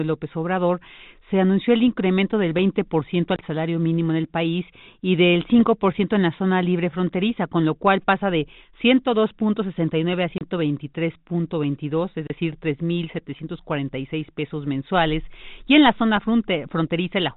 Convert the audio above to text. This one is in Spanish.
López Obrador, se anunció el incremento del 20% al salario mínimo en el país y del 5% en la zona libre fronteriza, con lo cual pasa de 102.69 a 123.22, es decir, 3.746 pesos mensuales. Y en la zona fronteriza el